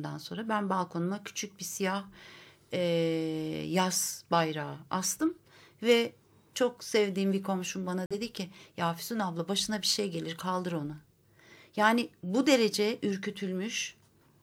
sonra ben balkonuma küçük bir siyah e, yaz bayrağı astım ve çok sevdiğim bir komşum bana dedi ki ya Füsun abla başına bir şey gelir kaldır onu. Yani bu derece ürkütülmüş,